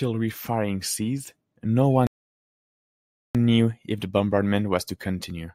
artillery firing ceased, no one knew if the bombardment was to continue.